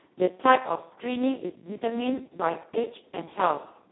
the type of screening is determined by age and health